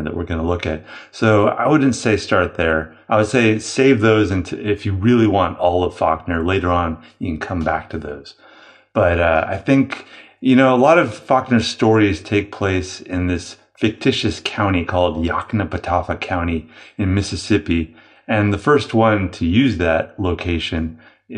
that we're going to look at. So I wouldn't say start there. I would say save those, and if you really want all of Faulkner later on, you can come back to those. But uh, I think you know a lot of Faulkner's stories take place in this fictitious county called Yoknapatawpha County in Mississippi. And the first one to use that location